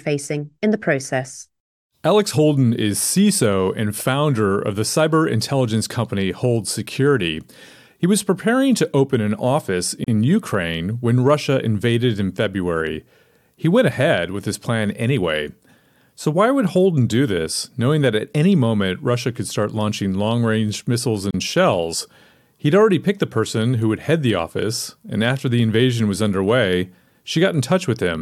facing in the process. Alex Holden is CISO and founder of the cyber intelligence company Hold Security. He was preparing to open an office in Ukraine when Russia invaded in February. He went ahead with his plan anyway. So, why would Holden do this, knowing that at any moment Russia could start launching long range missiles and shells? He'd already picked the person who would head the office, and after the invasion was underway, she got in touch with him.